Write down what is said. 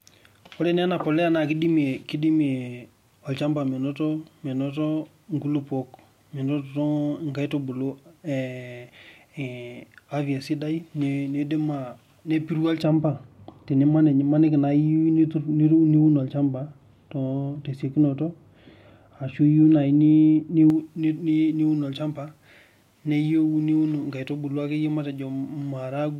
Ore naa ena poleya naa keidimie olchamba menotito inkulupuok nepiru olchamba imaniki naaji iyieu nitur olchamba tesiokinoto ashuu iyieu naaji niun olchamba niyieu niun inkaitubulu akeyie aa maharangwe